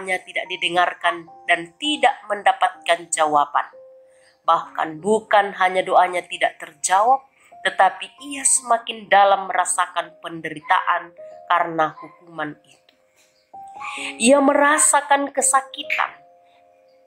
tidak didengarkan dan tidak mendapatkan jawaban. Bahkan bukan hanya doanya tidak terjawab, tetapi ia semakin dalam merasakan penderitaan karena hukuman itu. Ia merasakan kesakitan,